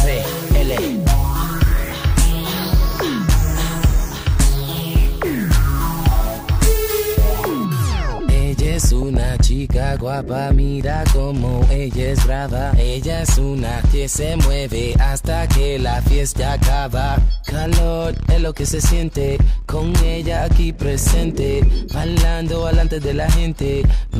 es una chica guapa, mira como ella es brava. Ella es una que se mueve hasta que la fiesta acaba. Calor es lo que se siente con ella aquí presente, bailando delante de la gente.